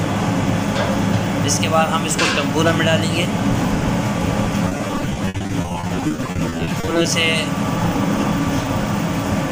तो इसके बाद हम इसको टम्पूरा में डालेंगे टेम्पूरा से